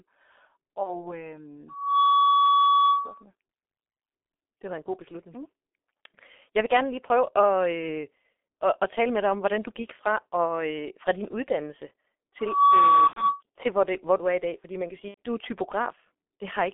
Og øh, det har jeg det rigtig godt med. Det har været en god beslutning. Mm. Jeg vil gerne lige prøve at, øh, at, at tale med dig om, hvordan du gik fra, og, øh, fra din uddannelse til, øh, til hvor, det, hvor du er i dag. Fordi man kan sige, at du er typograf. Det har ikke